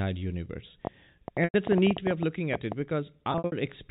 universe. And that's a neat way of looking at it because our experience